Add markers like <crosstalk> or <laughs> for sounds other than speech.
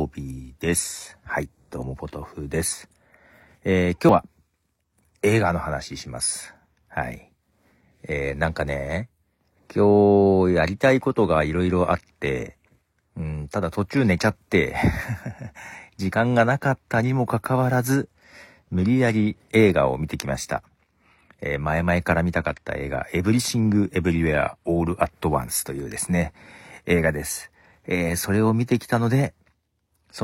日です。はい、どうもポトフです。えー、今日は映画の話します。はい。えー、なんかね、今日やりたいことがいろいろあって、うん、ただ途中寝ちゃって <laughs> 時間がなかったにもかかわらず、無理やり映画を見てきました。えー、前々から見たかった映画、エブリシング・エブリウェア・オール・アット・ワンスというですね、映画です。えー、それを見てきたので、そ